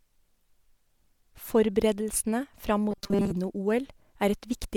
Forberedelsene fram mot Torino-OL er et viktig